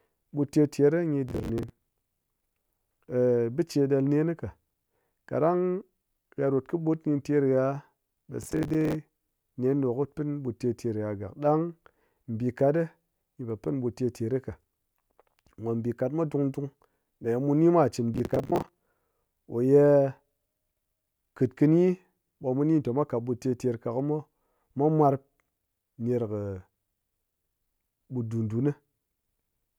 Ɓut ter ter gyi ɗir nen, biche ɗal nen ka, kaɗang ha rot kɨ ɓut gyi ter ha ɓe sai dai nen ɗo kɨ pin ɓut ter ter ha gak ɗang mbikat ɗi gyi po pin ɓut ter ter ka. Ngombikat mwa dung dung ko ne ye mu ni mwa chin mbikatmwa oye kit kɨni ɓe muni te mwa kat ɓut ter ter ka ko mwa mwarp ner kɨ ɓut dun dun ni.